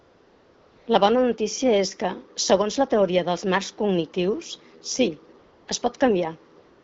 La bona notícia és que, segons la teoria dels marcs cognitius, sí, es pot canviar.